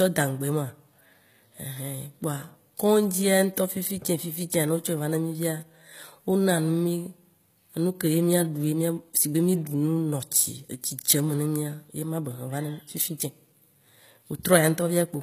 tsɔ dãŋgbe ye mɔ? Kpoa kɔ̃ŋdzia ŋtɔ fifidzĩ, fifidzĩ ne wo tsɔe va na mì via, wo na nu mì. Enu ke ye mìa ɖu ye mìabe sigbe be mì ɖu nu no tsi edzi dze eme ne mìa ye ma be he va na mì fifidzĩ. Wetrɔ ya ŋtɔ,